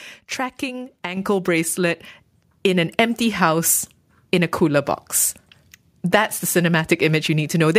tracking ankle bracelet in an empty house in a cooler box that's the cinematic image you need to know. They're